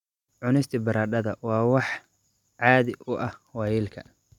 Cunista baradhada waa wax caadi u ah waayeelka.